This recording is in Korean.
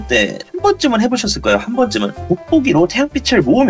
때 번쯤은 해보셨을 거예요. 한 번쯤은 돋보기로 태양빛을